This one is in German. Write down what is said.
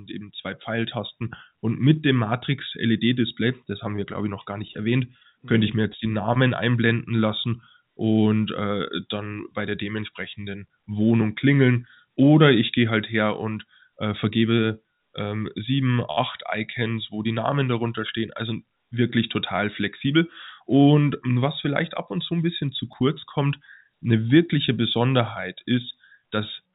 und eben zwei Pfeiltasten. Und mit dem Matrix LED Display, das haben wir glaube ich noch gar nicht erwähnt, könnte ich mhm. mir jetzt die Namen einblenden lassen und äh, dann bei der dementsprechenden Wohnung klingeln. Oder ich gehe halt her und äh, vergebe ähm, sieben, acht Icons, wo die Namen darunter stehen. Also wirklich total flexibel. Und was vielleicht ab und zu ein bisschen zu kurz kommt, eine wirkliche Besonderheit ist, dass